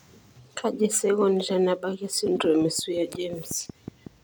Kaji sa eikoni tenebaki esindirom eSwyer James?